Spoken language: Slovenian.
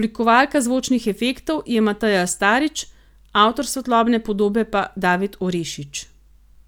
Oblikovalka zvočnih efektov je Mateja Starič, avtor svetlobne podobe pa David Orešič.